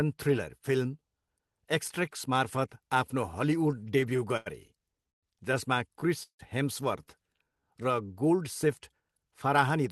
thriller film एक्स्ट्रेक्समार्फत आफ्नो Hollywood debut गरे, जसमा क्रिस हेम्सवर्थ र गोल्डसिफ्ट फराहानीद्वारा